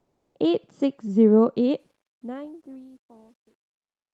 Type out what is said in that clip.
eight six zero eight nine three four six